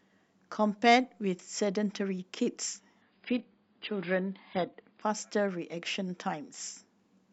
compared with sedentary kids fit children had faster reaction times